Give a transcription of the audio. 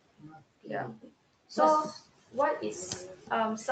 okay what's belum habis habis